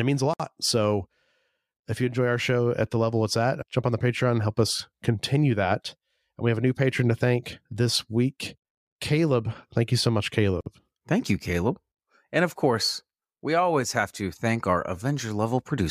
it means a lot. So if you enjoy our show at the level it's at, jump on the Patreon, help us continue that. And we have a new patron to thank this week, Caleb. Thank you so much, Caleb. Thank you, Caleb. And of course, we always have to thank our Avenger level